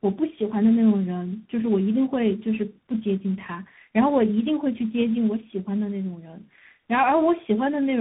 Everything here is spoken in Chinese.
我不喜欢的那种人，就是我一定会就是不接近他，然后我一定会去接近我喜欢的那种人，然而而我喜欢的那